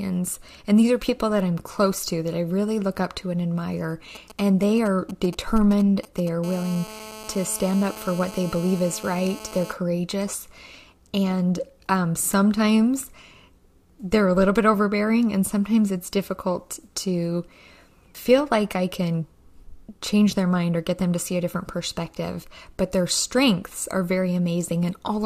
lions. And these are people that I'm close to, that I really look up to and admire. And they are determined, they are willing to stand up for what they believe is right, they're courageous. And um, sometimes they're a little bit overbearing, and sometimes it's difficult to feel like I can change their mind or get them to see a different perspective. But their strengths are very amazing, and all